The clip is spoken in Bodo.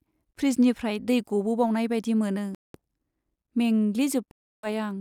फ्रिजनिफ्राय दै गबोबावनाय बायदि मोनो। मेंग्लि जोब्बाय आं।